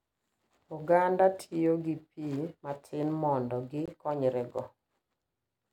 Oganda tiyo gi pii matin mando gi konyre go.